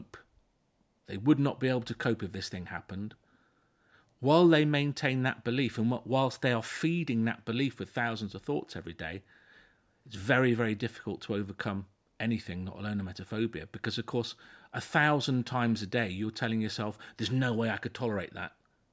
they would not be able to cope if this thing happened. While they maintain that belief, and whilst they are feeding that belief with thousands of thoughts every day, it's very, very difficult to overcome anything, not alone emetophobia, because of course, a thousand times a day you're telling yourself, "There's no way I could tolerate that.